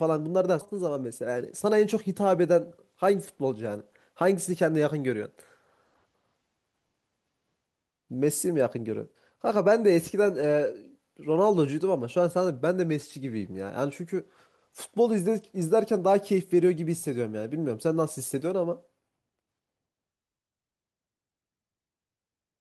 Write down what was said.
falan bunlar dersin. baktığın zaman mesela yani sana en çok hitap eden hangi futbolcu yani? Hangisini kendine yakın görüyorsun? Messi mi yakın görüyorsun? Kanka ben de eskiden e, Ronaldo'cuydum ama şu an sana ben de Messi'ci gibiyim ya. Yani çünkü futbolu izle- izlerken daha keyif veriyor gibi hissediyorum yani. Bilmiyorum sen nasıl hissediyorsun ama